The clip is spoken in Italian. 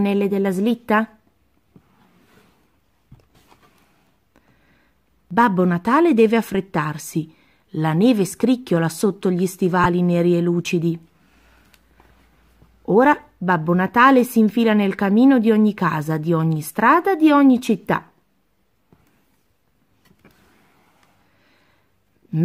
della slitta? Babbo Natale deve affrettarsi. La neve scricchiola sotto gli stivali neri e lucidi. Ora Babbo Natale si infila nel camino di ogni casa, di ogni strada, di ogni città.